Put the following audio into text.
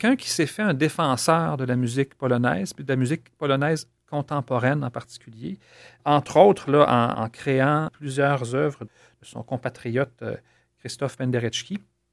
qui s'est fait un défenseur de la musique polonaise, puis de la musique polonaise contemporaine en particulier, entre autres là, en, créant plusieurs œuvres de son compatriote euh, Christophe Penderecki,